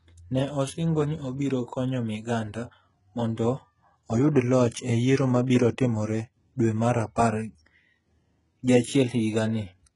ne osingo ni obiro konyo Miganda mondo oyud loch e yiero mabiro timore e dwe mar apar gi achiel higa ni,